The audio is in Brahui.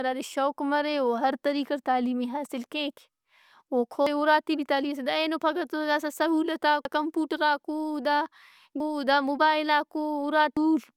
ہرادے شوق مرے او ہر طریقٹ تعلیم ئے حاصل کیک۔ او کور اے اُرا ٹی بھی تعلیم حاصل۔ دا اینو پھگہ تو داسا سہولتاک کمپیوٹراک او، دا او، دا موبائلاک ارا تُوڷ،